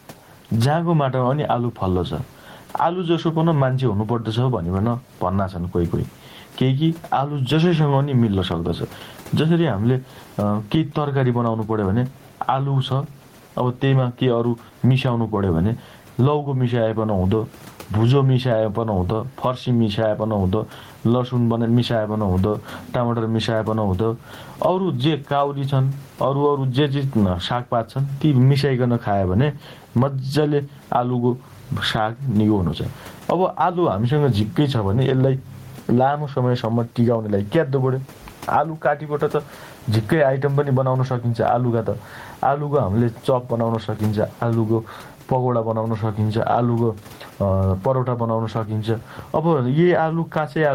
। जाँका माटोमा पनि आलु फल्लो छ । आलु जसो पन मान्छे हुन पड्डो छ भनिबट भन्ना छन् कोइ कोइ । केइ की आलु जसैसँग पनि मिल्ल सक्तो छ । जसरी हाम्ले अँ केइ तरकारी बनाउनो पण्यो भने आलु छ । अब तेइमा केइ अरु मिसाउनो पण्यो भने लौको मिसाए पन हुँदो । भुजो मिसाएपन हुँदो । फर्सी मिसाए पन हुँदो । लसुनपन मिसाएपन हुँदो । टमाटर मिसाएपन हुँदो । औरु जे काउली छन्, अरुअरु जेजे सागपात छन् ती मिसाइकन खाए भने मज्जाले आलुको साग निको हुनो छ। अब आलु हमीसँग झिक्कै छ भने यल्लाइ लामो समयसम्म टिकाउनलाई क्याद्दो पण्यो । आलु काटिबट त झिक्कै आइटम बनाउन सकिन्छ आलुका त । आलुका हम्ले चप बनाउन सकिन्छ । आलुको पकौणा बनाउन सकिन्छ । आलुको अँ परौठा बनाउन सकिन्छ । अब एई आलु काचै